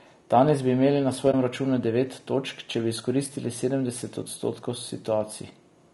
Danes bi imeli na svojem računu devet točk, če bi izkoristili sedemdeset odstotkov situacij.